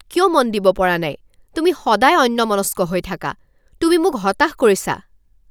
কিয় মন দিব পৰা নাই? তুমি সদায় অন্যমনস্ক হৈ থাকা। তুমি মোক হতাশ কৰিছা।